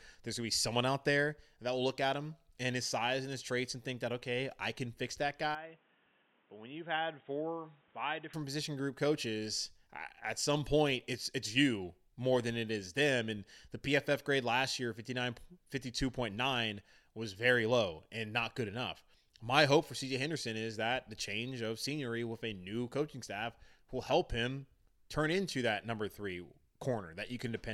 there's going to be someone out there that will look at him and his size and his traits and think that, okay, I can fix that guy. But when you've had four, five different position group coaches, at some point it's it's you more than it is them. And the PFF grade last year, 59, 52.9, was very low and not good enough. My hope for CJ Henderson is that the change of scenery with a new coaching staff will help him turn into that number three corner that you can depend